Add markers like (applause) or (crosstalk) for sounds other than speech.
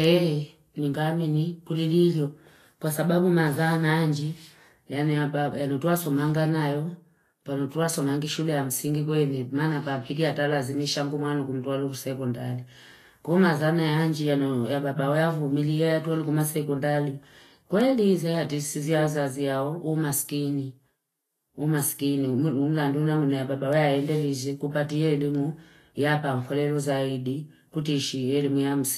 (hesitation) ingamini kuleleyo kwasababu naza nanji yani ababa twasumanaga nayo pano twasomangi shule ya msingi kweli mana pampiki atalazimisha mbumwanu kutalu sekondari kwaiyo na zani anjianu yababa ya vumilia ya tole sekondari kweli zati si ziya za azazi yao umasikini, umasikini ubaba lao (unintelligible) kupatie elimu ya pamkweluzaidi kuteshi elimu ya